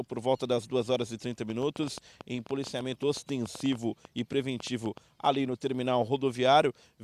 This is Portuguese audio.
por volta das 2 horas e 30 minutos em policiamento ostensivo e preventivo ali no terminal rodoviário.